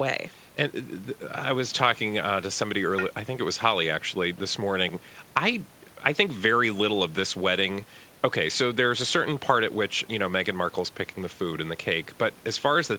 away. And I was talking uh, to somebody earlier. I think it was Holly actually this morning. I I think very little of this wedding. Okay, so there's a certain part at which you know Meghan Markle's picking the food and the cake, but as far as the